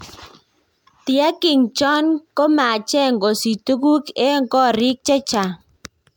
Tiaking chon kemacheng kosich tuguk eng korik chechang.